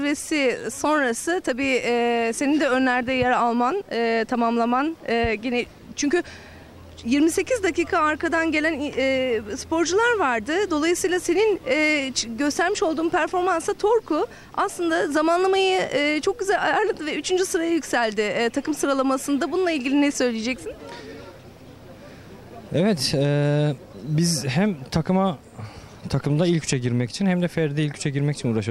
zirvesi sonrası tabii e, senin de önlerde yer alman, e, tamamlaman e, gene çünkü 28 dakika arkadan gelen e, sporcular vardı. Dolayısıyla senin e, göstermiş olduğun performansa Torku aslında zamanlamayı e, çok güzel ayarladı ve 3. sıraya yükseldi e, takım sıralamasında. Bununla ilgili ne söyleyeceksin? Evet, e, biz hem takıma takımda ilk üçe girmek için hem de Ferdi ilk üçe girmek için uğraşıyorduk